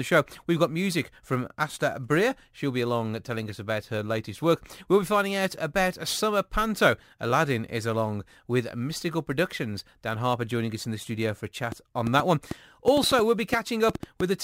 show, we've got music from Asta Bria. She'll be along telling us about her latest work. We'll be finding out about a summer panto. Aladdin is along with Mystical Productions. Dan Harper joining us in the studio for a chat on that one. Also, we'll be catching up with a